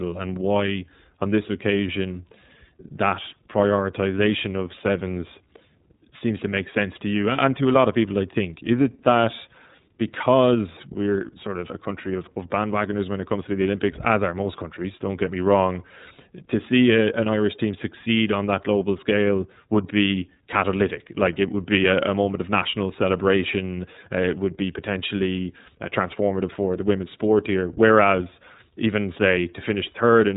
and why, on this occasion, that prioritization of sevens seems to make sense to you and to a lot of people, I think. Is it that because we're sort of a country of, of bandwagoners when it comes to the Olympics, as are most countries, don't get me wrong, to see a, an Irish team succeed on that global scale would be catalytic. Like it would be a, a moment of national celebration, uh, it would be potentially uh, transformative for the women's sport here. Whereas, even say to finish third in